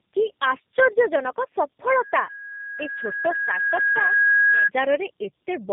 କି ଆଶ୍ଚର୍ଯ୍ୟଜନକ ସଫଳତା! ଏ ଛୋଟ ଷ୍ଟାର୍ଟଅପ୍ଟା ବଜାରରେ ଏତେ